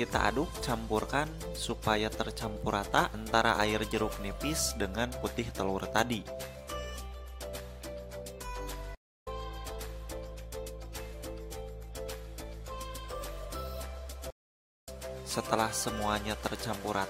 kita aduk campurkan supaya tercampur rata antara air jeruk nipis dengan putih telur tadi. Setelah semuanya tercampur